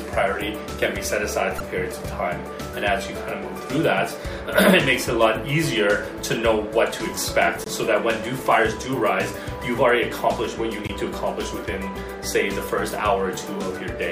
a priority can be set aside periods of time. And as you kind of move through that, it makes it a lot easier to know what to expect so that when do fires do rise, you've already accomplished what you need to accomplish within, say, the first hour or two of your day.